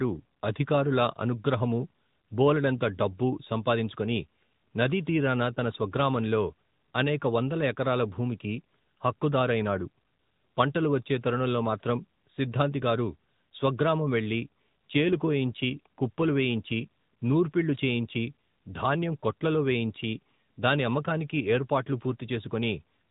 అధికారుల అనుగ్రహమూ బోలెడంత డబ్బూ సంపాదించుకుని నదీతీరాన తన స్వగ్రామంలో అనేక వందల ఎకరాల భూమికి హక్కు దారయినాడు పంటలు వచ్చే తరుణంలో మాత్రం సిద్ధాంతి గారు స్వగ్రామం వెళ్ళి చేలుకోయించి కుప్పలువేయించి నూర్పిళ్లు చేయించి ధాన్యం కొట్లలో వేయించి దాని అమ్మకానికి ఏర్పాట్ల్లు పూర్తిచేసుకొని